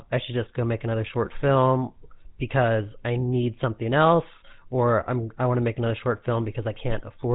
I should just go make another short film"? Because I need something else, or I'm I want to make another short film because I can't afford